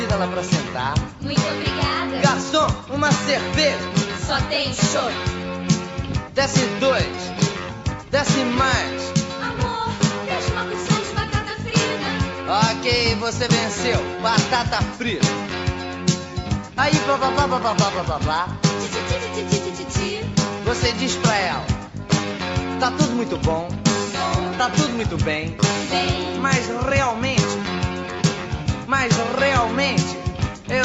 ela pra sentar. Muito obrigada. Garçom, uma cerveja. Só tem choro. Desce dois. Desce mais. Amor, deixa uma porção de batata frita. Ok, você venceu. Batata frita. Aí, blá blá blá blá blá blá blá blá. Você diz pra ela: Tá tudo muito bom. Tá tudo muito bem. Bem.